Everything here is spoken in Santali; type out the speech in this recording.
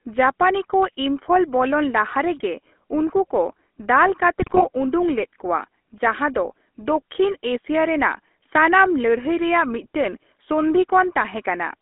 ᱡᱟᱯᱟᱱᱤ ᱠᱚ ᱤᱢᱯᱷᱚᱞ ᱵᱚᱞᱚᱱ ᱞᱟᱦᱟ ᱨᱮᱜᱮ ᱩᱱᱠᱩ ᱠᱚ ᱫᱟᱞ ᱠᱟᱛᱮ ᱠᱚ ᱩᱰᱩᱠ ᱞᱮᱫ ᱠᱚᱣᱟ, ᱡᱟᱦᱟᱸ ᱫᱚ ᱫᱚᱠᱠᱷᱤᱱ ᱮᱥᱤᱭᱟ ᱨᱮᱭᱟᱜ ᱥᱟᱱᱟᱢ ᱞᱟᱹᱲᱦᱟᱹᱭ ᱨᱮᱭᱟᱜ ᱢᱤᱫᱴᱟᱝ ᱥᱚᱱᱫᱷᱤ ᱠᱷᱚᱱ ᱛᱟᱦᱮᱸᱠᱟᱱᱟ ᱾